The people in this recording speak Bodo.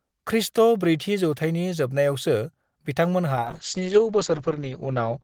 ख्रीष्ट ब्रैथि जौथायनि जोबनायावसो बिथांमोनहा 700 बोसोरफोरनि उनाव